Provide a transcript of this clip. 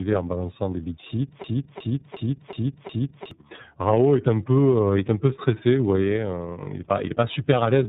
en balançant des bitsy. Rao est un peu, est un peu stressé, vous voyez. il n'est pas, est pas super à l'aise